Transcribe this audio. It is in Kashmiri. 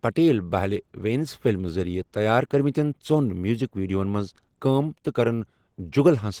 پٹیل بہلہِ وینس فِلمز ذٔریعہِ تیار کٔرمٕتین ژوٚن میوٗزک ویڈیوَن منٛز كام تہٕ کٔرٕن جُگل